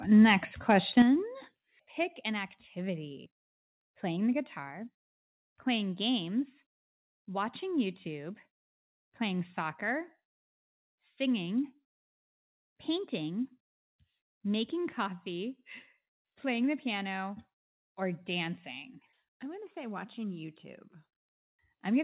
Next question Pick an activity playing the guitar, playing games, watching YouTube, playing soccer, singing, painting, making coffee, playing the piano, or dancing? I'm going to say watching YouTube. I'm going